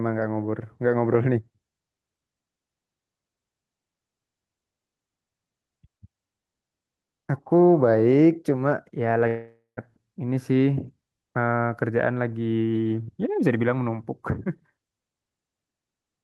nggak ngobrol, nggak ngobrol nih. Aku baik, cuma ya lagi ini sih eh, kerjaan lagi ya bisa dibilang menumpuk.